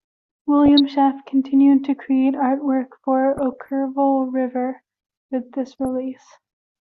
William Schaff continued to create artwork for Okkervil River with this release.